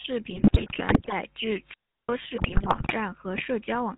视频被转载至视频网站和社交网